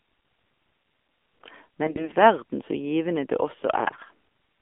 Men du verden så givende det også er.